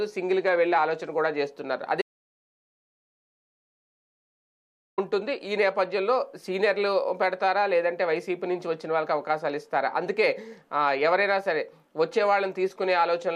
సింగిల్గా వెళ్ళే ఆలోచన కూడా చేస్తున్నారు అదే ఉంటుంది ఈ నేపథ్యంలో సీనియర్లు పెడతారా లేదంటే వైసీపీ నుంచి వచ్చిన వాళ్ళకి అవకాశాలు ఇస్తారా అందుకే ఎవరైనా సరే వచ్చే వాళ్ళని తీసుకునే ఆలోచనలోనే